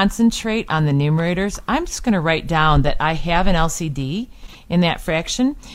concentrate on the numerators, I'm just going to write down that I have an LCD in that fraction,